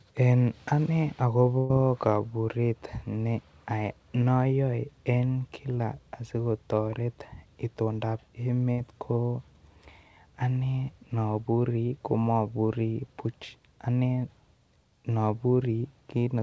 En Ane en kaburet ayoe en kila asikotoret itondap ko Ane nobure ko moburi Buch noburi kit